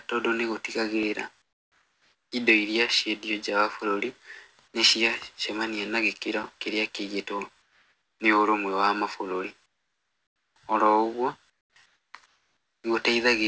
tondũ nĩgũtigagĩrĩra indo iria ciendio nja wa bũrũri nĩ cia cemania na gĩkĩro kĩrĩa kĩigĩtwo nĩ ũrũmwe wa ma bũrũri. Oroũgwo nĩ gũteithagĩrĩria